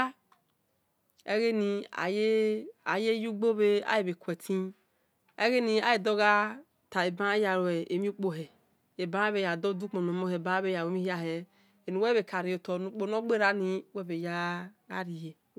eghe yeyi ugbo bhe egibhe ilue tin eghene adogha ta ebaya me mhin kpohe eba khian ya di ukpon nomon he ebi akhian yalu emhin hia he emhin nawe bhen ka nie yi otobhi eni ukpomon gberani uwe bhe ya aa rie